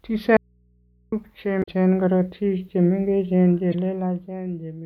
T cells che miten korotiik che meng'echen che lelachen che mi